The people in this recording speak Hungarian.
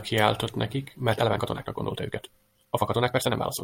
kiáltott nekik, mert eleven katonáknak gondolta őket; a fakatonák persze nem válaszoltak.